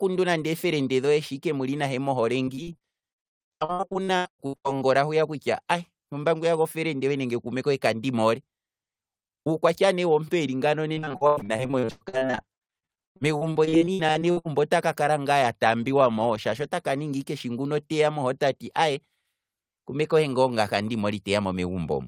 kundu nande eefelende dhaye shi ike mulu nye mohole ngi, pamwe okuna oku tongola hwiya kutya, ntumba ngwiya gofelende nenge kuume kohe kandi muhole, uukwatya ne womuntu eli ngano nena ngoo mwayi naye mondjokana, megumbo lyeni naanegumbo otaka kala ngaa atambi wamo, shaashi otaka ninga ike nguno shi teya mo ye otati, aye kuume kohe ngo ngaye kandimoole iteya mo megumbo mu,